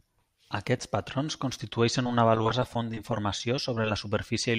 Aquests patrons constitueixen una valuosa font d'informació sobre la superfície